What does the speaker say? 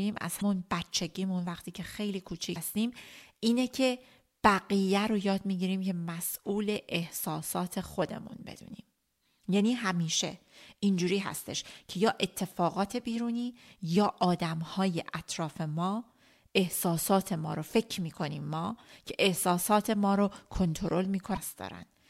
از همون بچگیمون وقتی که خیلی کوچیک هستیم اینه که بقیه رو یاد میگیریم که مسئول احساسات خودمون بدونیم یعنی همیشه اینجوری هستش که یا اتفاقات بیرونی یا آدمهای اطراف ما احساسات ما رو فکر میکنیم ما که احساسات ما رو کنترل میکنن دست دارن